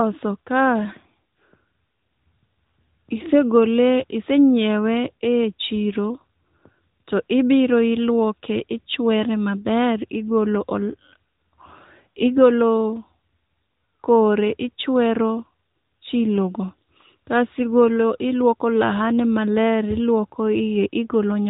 iloso ka isegole isenyiewe e chiro, to ibiro ilwoke ichwere maber igolo ol igolo kore ichwero chilo go. Kasi golo ilwoko olaha ne maber ilwoko iye igolo